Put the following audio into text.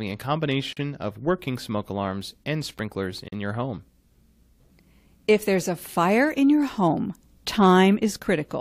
a combination of working smoke alarms and sprinklers in your home. If there's a fire in your home, time is critical